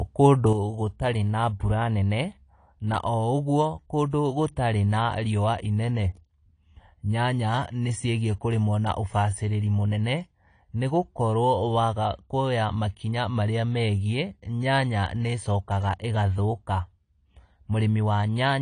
kũndũ gũtarĩ na mbura nene na ũguo kũndũ gũtarĩ na riũa inene, nyanya nĩ cigĩe na kũrĩmwo na ũbacĩrĩru mũnene nĩgũkorwo wa waga kwoya makinya marĩa megie nyanya nĩ cokaga ĩgathaũka. Mũrĩmi wa nyanya